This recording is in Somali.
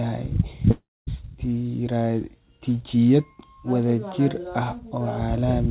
yahay istiraatiijiyad wadajir ah oo caalami